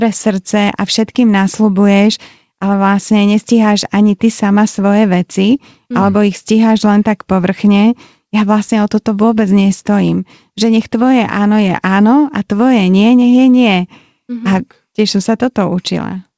srdce a všetkým nasľubuješ, ale vlastne nestíháš ani ty sama svoje veci, mm. alebo ich stíháš len tak povrchne, ja vlastne o toto vôbec nestojím. Že nech tvoje áno je áno a tvoje nie, nech je nie. Mm-hmm. A tiež som sa toto učila